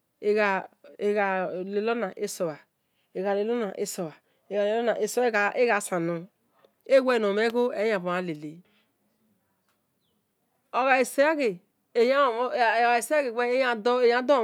egha lelona eghi lelona eghal egha lelona esoa egha lenona esoa egha sanor uwel enor mhe gho neyanbhor yan lele oghai sekhe eyandor